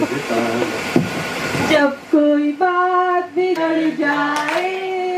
कोई बात बिगड़ जाए